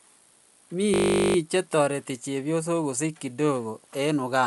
Me chetareti chebyosok kosich kidogo eng